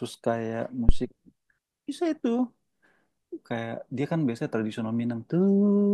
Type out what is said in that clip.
Terus kayak musik bisa itu. kayak dia kan biasanya tradisional Minang tuh